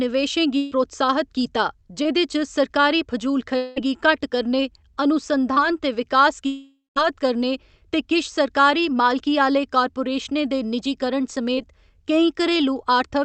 निवेशें गी प्रोत्साह्‌त कीता जेह्‌दे च सरकारी फजूलखर्ची गी घट्ट करने, अनुसंधान ते विकास प्रोत्साह्‌त करने ते किश सरकारी मालकी आह्‌ले कार्पोरेशनें दे निजीकरण समेत केईं घरेलू आर्थिक